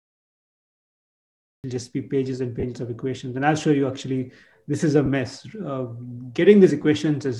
equations will just be pages and pages of equations. And I'll show you actually, this is a mess. Uh, getting these equations is